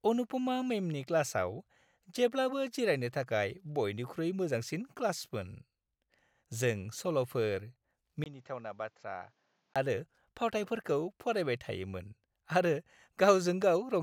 अनुपमा मैमनि क्लासआव जेब्लाबो जिरायनो थाखाय बयनिख्रुइ मोजांसिन क्लासमोन। जों सल'फोर, मिनिथावना बाथ्रा आरो फावथायफोरखौ फरायबाय थायोमोन आरो गावजों गाव